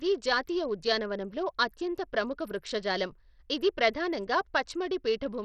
జాతీయ ఉద్యానవనంలో అత్యంత ప్రముఖ వృక్షజాలం, ఇది ప్రధానంగా పచ్మడీ పీఠభూమిలో